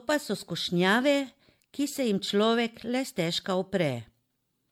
pa so skušnjave, ki se jim človek le stežka upre.